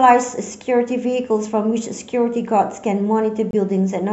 security vehicles from which security guards can monitor buildings at